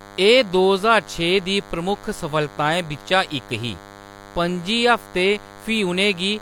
एह्‌‌ दो ज्हार छे दी प्रमुख सफलताएं बिच्चा इक ही; पंजी हफ्ते, फ्ही उʼनें गी